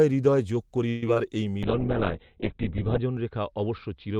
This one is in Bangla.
হৃদয় যোগ করিবার এই মিলনমেলায় একটি বিভাজনরেখা অবশ্য